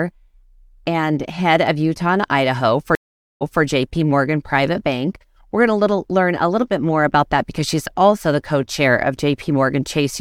and head of Utah and Idaho for JP Morgan Private Bank, we're going to learn a little bit more about that because she's also the co chair of JP Morgan Chase